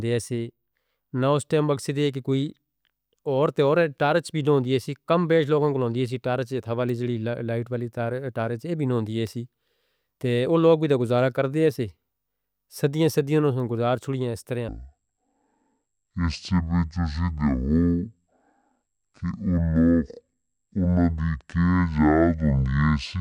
ہیں سی نہ اس تیں مقصد ہے کہ کوئی اور تے اور تارچ بھی نو ہوندی ہے سی کم بیچ لوگوں کو نو ہوندی ہے سی تارچ تے ہوا لیجلی لائٹ والی تارچ بھی نو ہوندی ہے سی تے وہ لوگ بھی تا گزارہ کر دے ہیں سن صدیاں صدیاں نو سن گزارہ چھڑیاں ہیں۔ اس طرحاں اس تیں بھی تسی دیکھو کہ وہ لوگ انہاں دی کہ اجاد ہوندی ہے